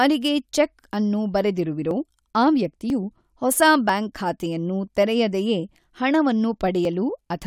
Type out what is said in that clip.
ಯಾರಿಗೆ ಚೆಕ್ ಅನ್ನು ಬರೆದಿರುವಿರೊ ಆ ವ್ಯಕ್ತಿಯು ಹೊಸ ಬ್ಯಾಂಕ್ ಖಾತೆಯನ್ನು ತೆರೆಯದೆಯೇ ಹಣವನ್ನು ಪಡೆಯಲು